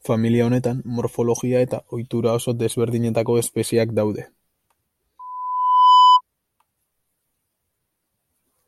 Familia honetan morfologia eta ohitura oso desberdinetako espezieak daude.